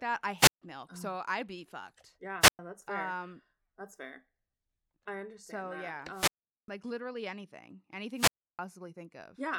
that, I milk. So I'd be fucked. Yeah, that's fair. Um, that's fair. I understand. So that. like literally anything, anything possibly think of. Yeah,